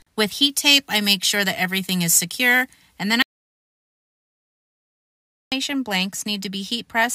With heat tape, I make sure that everything is secure, and then sublimation blanks need to be heat pressed